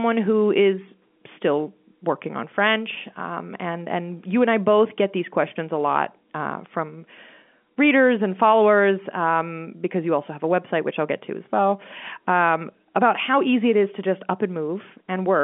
someone who is still working on French. Um, and and you and I both get these questions a lot uh, from readers and followers um, because you also have a website, which I'll get to as well, um, about how easy it is to just up and move and